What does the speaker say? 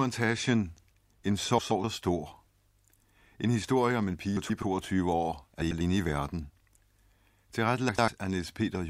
montagen En sorg så stor. En historie om en pige på 22 år, alene i verden. Tilrettelagt af Niels Peter